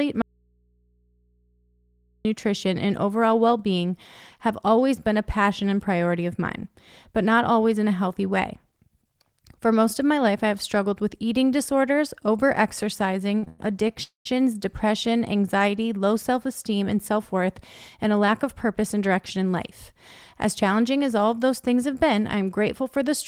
my nutrition, and overall well being have always been a passion and priority of mine, but not always in a healthy way. For most of my life, I have struggled with eating disorders, over exercising, addictions, depression, anxiety, low self esteem and self worth, and a lack of purpose and direction in life. As challenging as all of those things have been, I am grateful for the